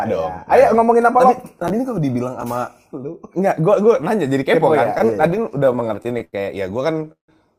dong. Ya. Ayo ngomongin apa tadi, Tadi ini kalau dibilang sama lu. Enggak, gua gua nanya jadi kepo, kepo kan. Ya, kan iya. tadi udah mengerti nih kayak ya gua kan